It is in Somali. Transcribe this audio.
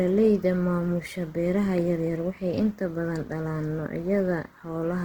Beeralayda maamusha beeraha yar yar waxay inta badan dhalaan noocyada xoolaha